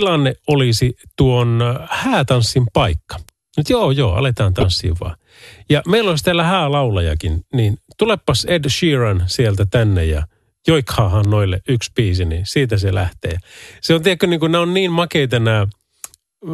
tilanne olisi tuon häätanssin paikka. Nyt joo, joo, aletaan tanssia vaan. Ja meillä olisi täällä häälaulajakin, niin tulepas Ed Sheeran sieltä tänne ja joikkaahan noille yksi biisi, niin siitä se lähtee. Se on, tiedätkö, niin kuin, nämä on niin makeita nämä